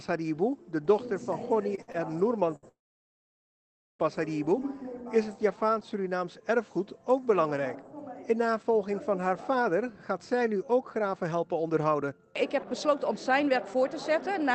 Passaribu, de dochter van Gonny en Noerman Pasaribu, is het Javaans-Surinaams erfgoed ook belangrijk. In navolging van haar vader gaat zij nu ook graven helpen onderhouden. Ik heb besloten om zijn werk voor te zetten na